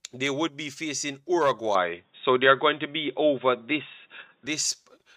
they would be facing Uruguay. So they are going to be over this this